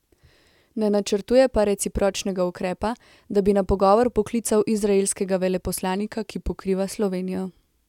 Ne načrtuje pa recipročnega ukrepa, da bi na pogovor poklical izraelskega veleposlanika, ki pokriva Slovenijo.